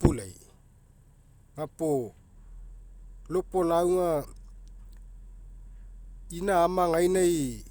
gapuo lau opolau aga ina ama gainai